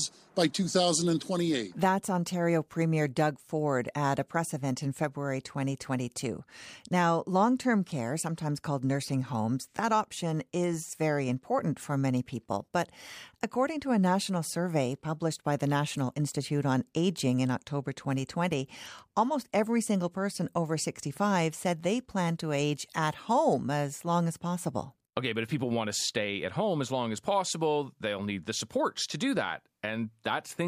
by 2028. That's Ontario Premier Doug Ford at a press event in February 2022. Now, long term care, sometimes called nursing homes, that option is very important for many people. But according to a national survey published by the National Institute on Aging in October 2020, almost every single person over 65 said they plan to age at home as long as possible. Okay, but if people want to stay at home as long as possible, they'll need the supports to do that. And that's things